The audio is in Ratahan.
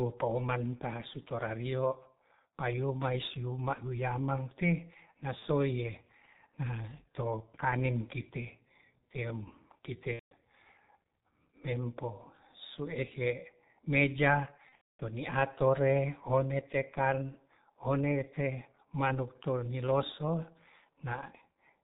Wo pooman ta sutorario payumais wuyamang te na soye na to kanen kite tem kite mempo su'ehe meja toni atore one tekan one te manuk to linoso na